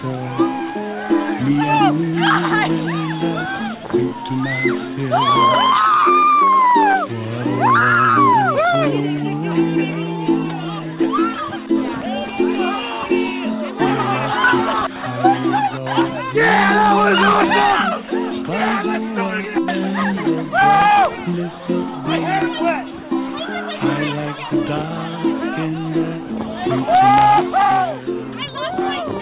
oh, to myself, what Yeah, that was awesome! Yeah, let's go!